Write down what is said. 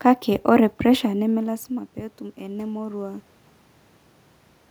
kake ore pressure nemelasima pee etum enemoruau